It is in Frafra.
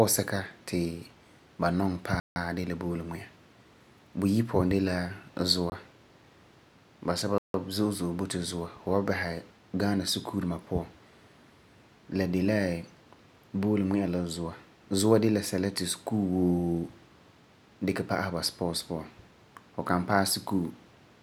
sɛka ti nɛreba ba nɔŋɛ paɛ de la booli ŋmɛ'a. Buyi puan de la zuo. Basɛba zo'e zo'e bɔta la zua. Fu san bisera Ghana sukuu duma puan, la de la booli ŋmɛ'a la zua. Zua de la sɛla ti sukuu woo dikɛ pa'asɛ ba sports duma puan. Fu kan paɛ sukuu